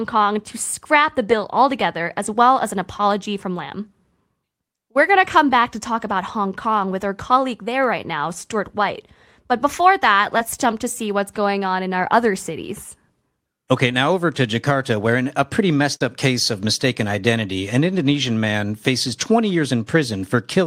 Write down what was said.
Kong to scrap the bill altogether, as well as an apology from Lam. We're going to come back to talk about Hong Kong with our colleague there right now, Stuart White. But before that, let's jump to see what's going on in our other cities. Okay, now over to Jakarta, where in a pretty messed up case of mistaken identity, an Indonesian man faces 20 years in prison for killing